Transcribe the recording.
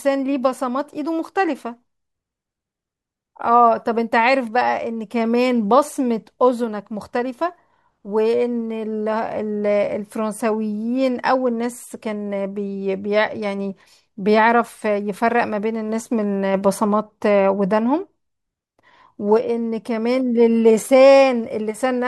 انسان ليه بصمات ايده مختلفة اه طب انت عارف بقى ان كمان بصمة اذنك مختلفة وان ال... ال... الفرنساويين اول ناس كان بي... بي... يعني بيعرف يفرق ما بين الناس من بصمات ودانهم وان كمان للسان اللسان